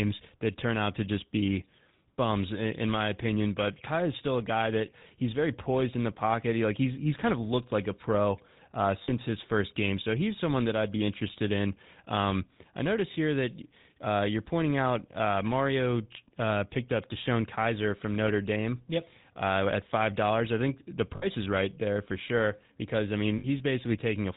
that turn out to just be bums in, in, my opinion. But Kaaya is still a guy that he's very poised in the pocket. He like he's he's kind of looked like a pro uh, since his first game, so he's someone that I'd be interested in. Um, I notice here that uh, you're pointing out uh, Mario uh, picked up DeShone Kizer from Notre Dame. Yep. Uh, at five dollars, I think the price is right there for sure because I mean he's basically taking a